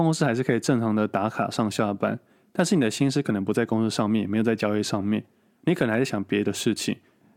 公司还是可以正常的打卡上下班，但是你的心思可能不在公司上面，没有在交易上面，你可能还在想别的事情。